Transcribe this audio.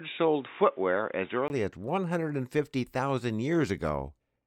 soled footwear as early as 150,000 years ago.